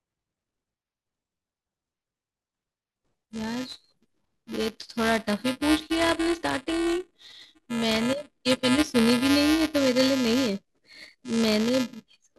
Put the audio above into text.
यार ये तो थोड़ा टफ ही पूछ लिया आपने स्टार्टिंग में ही। मैंने ये मैंने सुनी भी नहीं है तो मेरे लिए नहीं है मैंने बीस